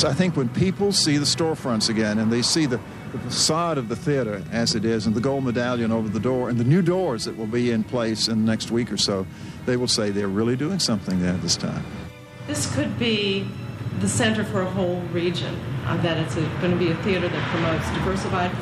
So I think when people see the storefronts again and they see the, the facade of the theater as it is and the gold medallion over the door and the new doors that will be in place in the next week or so, they will say they're really doing something there this time. This could be the center for a whole region. Uh, that it's a, going to be a theater that promotes diversified